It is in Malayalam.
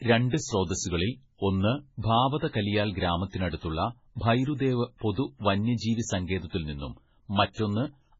രണ്ട് സ്രോതസ്സുകളിൽ ഒന്ന് ഭാവത കലിയാൽ ഗ്രാമത്തിനടുത്തുള്ള ഭൈരുദേവ് പൊതു വന്യജീവി സങ്കേതത്തിൽ നിന്നും മറ്റൊന്ന്